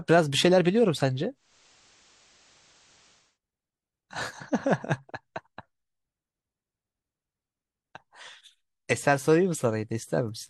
biraz bir şeyler biliyorum sence. Eser sorayım mı sana yine ister misin?